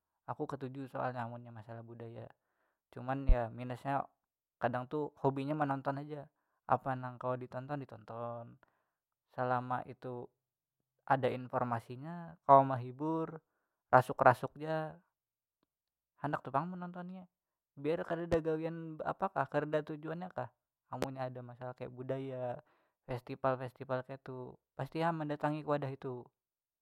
aku katuju soalnya amunnya masalah budaya, cuman ya minusnya kadang tu hobinya menonton aja apa nang kawa ditonton ditonton salama itu ada informasinya, kawa mehibur, rasuk rasuk ja, handak tu pang menontonnya biar kadada gawian bepakah kadada tujuannya kah amunnya masalah kaya budaya festival festival kayatu pasti am mendatangi ke wadah itu.